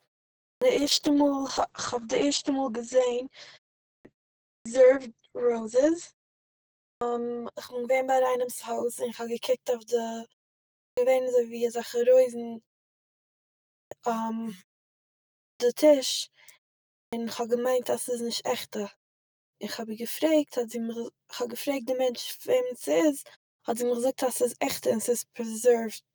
די ערשטע מאל, כ'האב די ערשטע מאל געזעהן פערז- פערזערווד ראוזעס, כ'בין געווען ביי איינעם'ס הויז און כ'האב געקוקט אויף די- געווען אזויווי אזעלכע רויזן די טיש, און איך האב געמיינט אז עס איז נישט עכטע, איך האב איר געפרעגט האט זי מיר גע- כ'האב געפרעגט דעם מענטש וועמענ'ס דאס איז האט זי מיר געזאגט אז ס'איז עכטע און ס'איז פערזערווד.